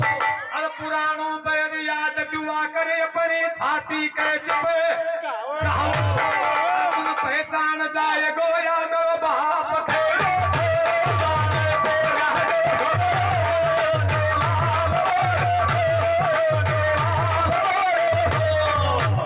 अर पुराणो बैर याद दुआ करे अपनी छाती कर चुप लाओ पहचान जाए गोया में बहा